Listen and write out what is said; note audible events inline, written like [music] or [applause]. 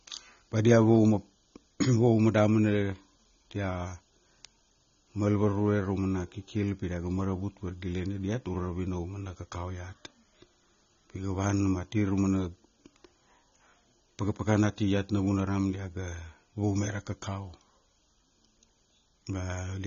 Ba dia vauma, [noise] vauma damana, dia mal varurue ra mana kikil pi diaga maravut vargiliene diat, ure ra vinauma na kakao iat. Di ga vana ma ti raumana, pakapakana ati iat navunaram diaga, vaume ra kakao, ma